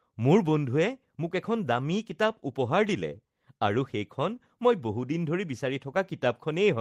মোৰ বন্ধুৱে মোক এখন দামী কিতাপ উপহাৰ দিলে আৰু সেইখন মই বহু দিন ধৰি বিচাৰি থকা কিতাপখনেই